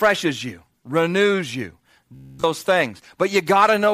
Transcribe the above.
refreshes you, renews you, does those things. But you gotta know,